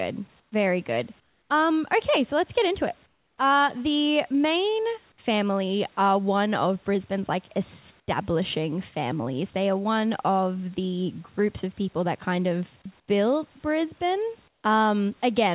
good. Very good. Um, okay, so let's get into it. Uh, the Mayne family are one of Brisbane's like establishing families. They are one of the groups of people that kind of built Brisbane. Um, again,